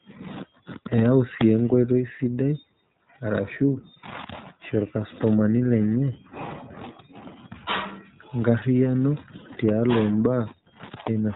eyau sii enkoitoi sidai, arashu ilkastomani lenye, enkariyiano tialo mbaa,